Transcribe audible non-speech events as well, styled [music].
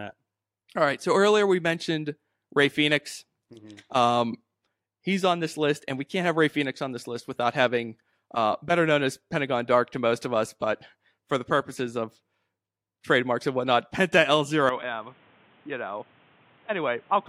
that. All right. So earlier we mentioned Ray Phoenix. Mm-hmm. Um, he's on this list, and we can't have Ray Phoenix on this list without having uh, better known as Pentagon Dark to most of us, but for the purposes of trademarks and whatnot, [laughs] Penta L0M. You know. Anyway, I'll